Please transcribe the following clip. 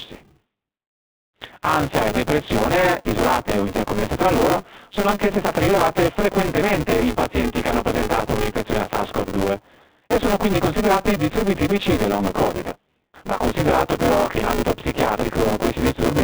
Ansia e depressione, isolate o interconnesse tra loro, sono anch'esse state rilevate frequentemente in pazienti che hanno presentato un'infezione da SARS-CoV-2 e sono quindi considerati disturbi tipici del long Covid. Va considerato però che in ambito psichiatrico questi disturbi